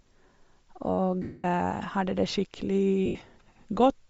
Og hadde det skikkelig godt.